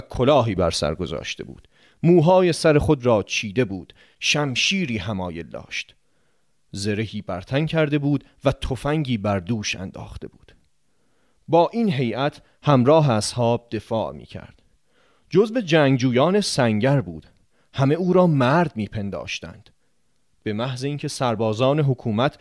کلاهی بر سر گذاشته بود موهای سر خود را چیده بود شمشیری همایل داشت زرهی برتن کرده بود و تفنگی بر دوش انداخته بود با این هیئت همراه اصحاب دفاع می کرد به جنگجویان سنگر بود همه او را مرد می پنداشتند. به محض اینکه سربازان حکومت